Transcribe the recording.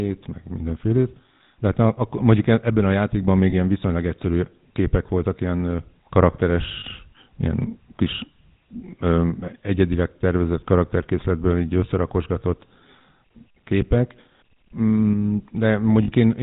zenét, meg mindenfélét. De hát a, a, mondjuk e-, ebben a játékban még ilyen viszonylag egyszerű képek voltak, ilyen karakteres, ilyen kis ö, egyedileg tervezett karakterkészletből így összerakosgatott képek, mm, de mondjuk én, én